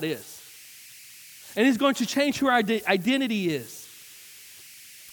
is. And it's going to change who our identity is.